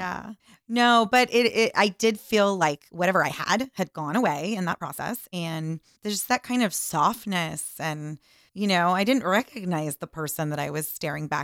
Yeah. No, but it, it I did feel like whatever I had had gone away in that process. And there's that kind of softness and you know, I didn't recognize the person that I was staring back